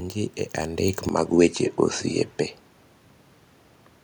donji e andike mag weche osiepe